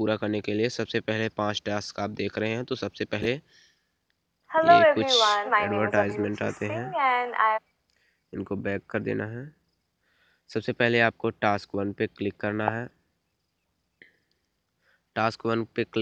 पूरा करने के लिए सबसे पहले पांच टास्क आप देख रहे हैं तो सबसे पहले Hello ये कुछ एडवर्टाइजमेंट आते हैं इनको बैक कर देना है सबसे पहले आपको टास्क वन पे क्लिक करना है टास्क वन पे क्लिक